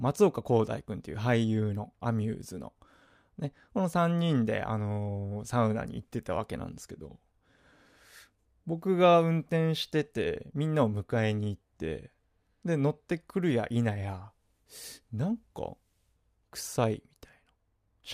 松岡光大君っていう俳優の、アミューズの。ね、この3人で、あのー、サウナに行ってたわけなんですけど、僕が運転してて、みんなを迎えに行って、で、乗ってくるや否や、なんか、臭い社